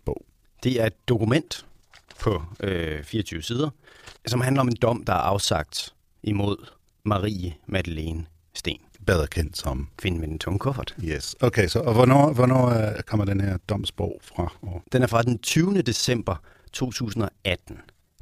Det er et dokument på øh, 24 sider, som handler om en dom, der er afsagt imod Marie Madeleine Sten. Bedre kendt som? Kvinden med den tunge kuffert. Yes. Okay, så og hvornår, hvornår øh, kommer den her domsbog fra? Den er fra den 20. december 2018.